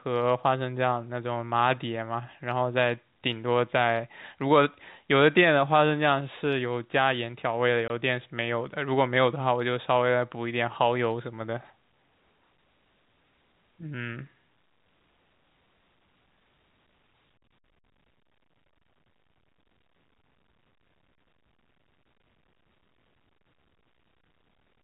和花生酱那种麻碟嘛，然后再顶多再，如果有的店的花生酱是有加盐调味的，有的店是没有的。如果没有的话，我就稍微再补一点蚝油什么的。嗯，